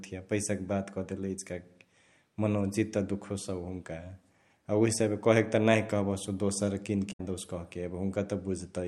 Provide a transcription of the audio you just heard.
ओथिया पैसा क बात क देले इचिका मनवा चित्त दुखोसउ हुन्का उहेसे एबे कहेके त नाही कहबसु दोसर किन्के देबसु कह्के एबे हुन्का त बुझ्तई,